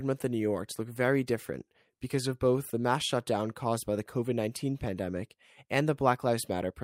Month in New York looked very different because of both the mass shutdown caused by the COVID 19 pandemic and the Black Lives Matter